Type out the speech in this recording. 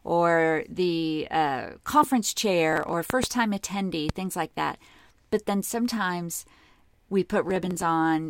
or the uh, conference chair or first time attendee, things like that. But then sometimes we put ribbons on